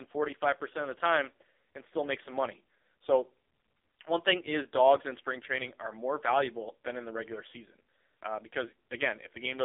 45% of the time and still make some money. So, one thing is dogs in spring training are more valuable than in the regular season. Uh, because, again, if the game